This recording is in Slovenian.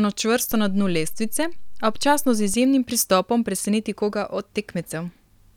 čvrsto na dnu lestvice, a občasno z izjemnim pristopom preseneti koga od tekmecev.